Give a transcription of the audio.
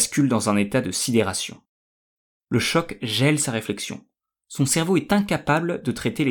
bascule dans un état de sidération le choc gèle sa réflexion. Son cerveau est incapable de traiter